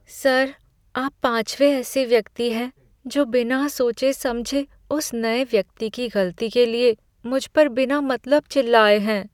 Sir, आप पाँचवें ऐसे व्यक्ति हैं जो बिना सोचे समझे उस नए व्यक्ति की गलती के लिए मुझ पर बिना मतलब चिल्लाए हैं।